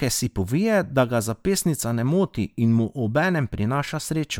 si povije, da ga zapestnica ne moti in mu obenem prinaša srečo.